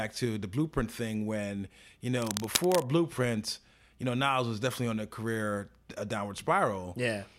back to the Blueprint thing when, you know, before Blueprint, you know, Nas was definitely on a career a downward spiral. Yeah.